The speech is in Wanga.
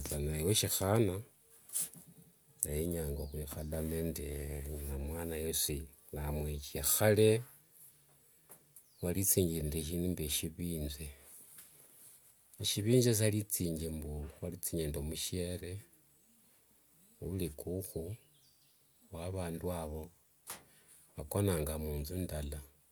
Naye weshikhana yainyanga khwikhala nende nginamwana yesi namwechia. Khale khwalithingi nde shindu mbu sivinje. Eshivinje shialithingi mbu, khwalithingi nde mushiere, ouli kukhu wa vandu avo. Khwakonanga munthu ndala,